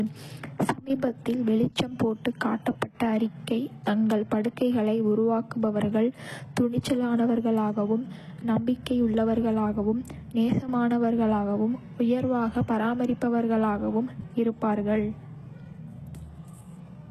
டுடே ஷோவில் சமீபத்தில் வெளிச்சம் போட்டுக் காட்டப்பட்ட அறிக்கை, தங்கள் படுக்கைகளை உருவாக்குபவர்கள் துணிச்சலானவர்களாகவும், நம்பிக்கையுள்ளவர்களாகவும், நேசமானவர்களாகவும், உயர்வாகப் பராமரிப்பவர்களாகவும் இருப்பார்கள்.